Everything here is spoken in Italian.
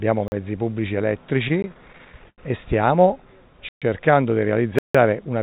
abbiamo mezzi pubblici elettrici e stiamo cercando di realizzare una